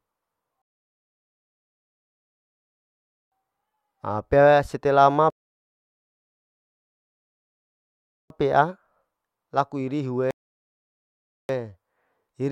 apea, stela ma pea laku irihu e,